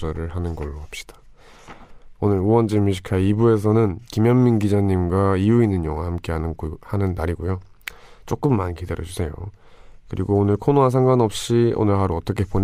조절을 하는 걸로 합시다. 오늘 우원재 뮤지카 2부에서는 김현민 기자님과 이유 있는 영화 함께하는 하는 날이고요. 조금만 기다려주세요. 그리고 오늘 코너와 상관없이 오늘 하루 어떻게